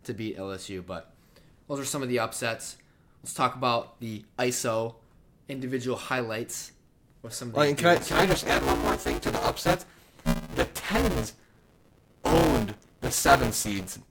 to beat LSU. But those are some of the upsets. Let's talk about the ISO individual highlights with some. Of right, can I can I just add one more thing to the upsets? The tens owned the seven seeds